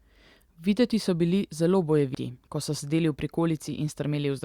Videti so bili zelo bojeviti, ko so sedeli v prikolici in strmeli v